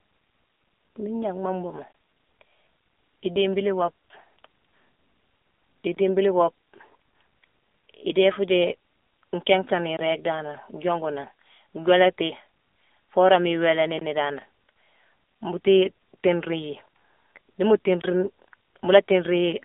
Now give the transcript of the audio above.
Nii gnéckma mbuumo, idiibile iwoobe, idiibile iwoobe, idéé ifuu déye ikinghsone iréég danane jongu nangh, gwéélati yi foo worama iwééla nini danane, mu tii thiinrine yi. Nii mu tiinerine-mu la tiiinerine yi